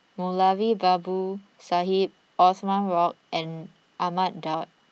Moulavi Babu Sahib Othman Wok and Ahmad Daud